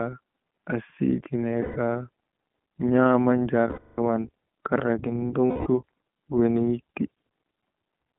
asii ti neekaa, n̰aaman jaa kadawan karragin ndoŋsu weneyik ti.